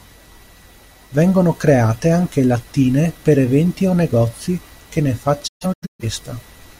Vengono create anche lattine per eventi o negozi, che ne facciano richiesta.